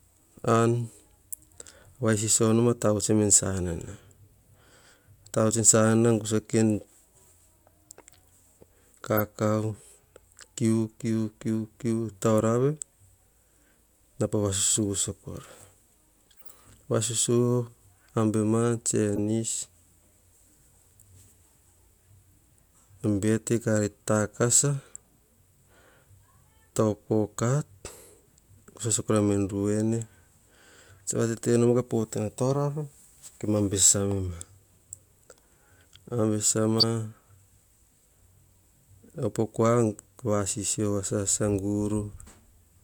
an vai isiso noma, tavuts en sanana, tavuts en sanana, tavuts en sanana, gusa ki an kakau, kiu, kiu, kiu, kiu, taurave, nau pa vasusuva sa kora. Va susuva, ambe ma, panis, bete ari taksa, tau pokat sasa koraim en ruwene. Tsa tete noma ka potana tauravene, kemam ambe sasa me ma. Ambe sasama, opo kua, va sisio va sasa, gur